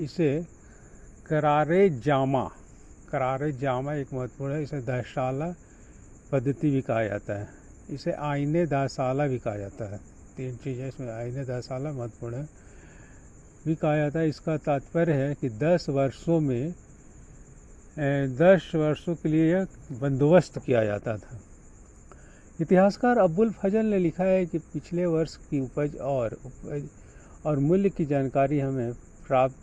इसे करारे जामा करारे जामा एक महत्वपूर्ण है इसे दहशाला पद्धति भी कहा जाता है इसे आईने दहशाला भी कहा जाता है तीन चीज़ें इसमें आईने दहशाला महत्वपूर्ण है भी कहा जाता है इसका तात्पर्य है कि दस वर्षों में दस वर्षों के लिए यह बंदोबस्त किया जाता था इतिहासकार अब्बुल फजल ने लिखा है कि पिछले वर्ष की उपज और उपज और मूल्य की जानकारी हमें प्राप्त